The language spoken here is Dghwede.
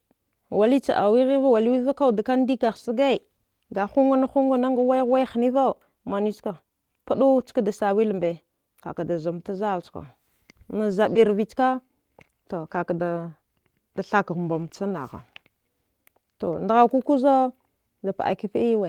walicha awi ghigh ghighva wali wiva kawuddaka ndikaghsage gahugana hungane ngawayigh wai hnivau maniwska pəu skada sawil mba kakda zamta zal chka nazabi rvichka dakada dathakghambamcha nagha to nghaku kuza da pəaki pəa yauwe